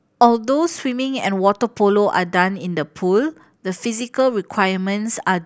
although swimming and water polo are done in the pool the physical requirements are